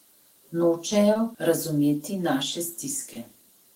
Nočejo razumeti naše stiske.